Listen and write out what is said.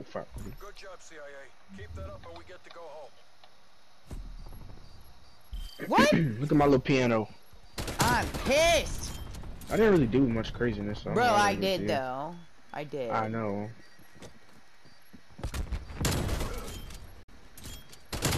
profile. Good job, CIA. Keep that up, or we get to go home. What? Look at my little piano. I'm pissed. I didn't really do much craziness. So Bro, I, I did though. I did. I know.